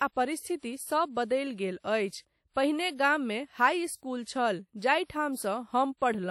आ परिस्थिति सब बदलि गेल अछि, पहिने गाममे हाइ इस्कूल छल जाहि ठामसँ हम पढ़लहुँ।